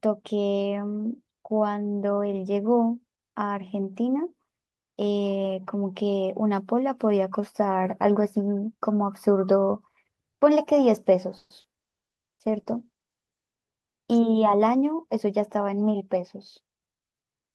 que mm, cuando él llegó a Argentina, eh, como que una pola podía costar algo así como absurdo, ponle que 10 pesos, ¿cierto? Y al año eso ya estaba en mil pesos.